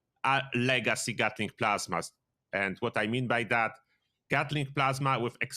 are legacy Gatling Plasmas. And what I mean by that, Gatling Plasma with